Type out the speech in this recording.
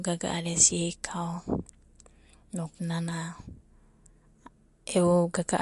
gaga'ada esieikao inoku nana e'u gaga'ada